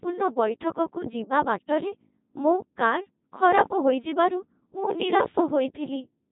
ବୈଠକକୁ ଯିବା ବାଟରେ ମୋ କାର୍ ଖରାପ ହୋଇଯିବାରୁ ମୁଁ ନିରାଶ ହୋଇଥିଲି।